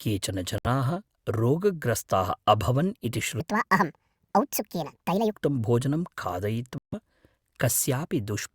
केचन जनाः रोगग्रस्ताः अभवन् इति श्रुत्वा अहम् औत्सुक्येन तैलयुक्तं भोजनं खादयित्वा कस्यापि